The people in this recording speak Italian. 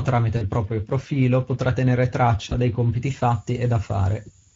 tramite il proprio profilo potrà tenere traccia dei compiti fatti e da fare.